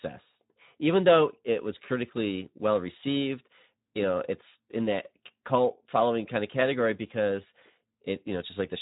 success, even though it was critically well received. You know, it's in that cult following kind of category because it, you know, just like The